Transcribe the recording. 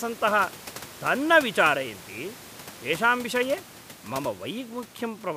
सन्तः तन्न विचारयन्ति, तेषां विषये मम वैमुख्यं